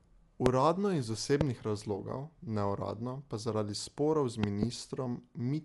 Uradno iz osebnih razlogov, neuradno pa zaradi sporov z ministrom